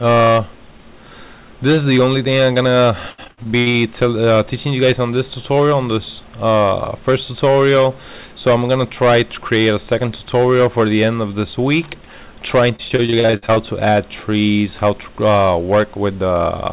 uh, this is the only thing I'm gonna be uh, teaching you guys on this tutorial on this uh, first tutorial so I'm gonna try to create a second tutorial for the end of this week trying to show you guys how to add trees how to uh, work with the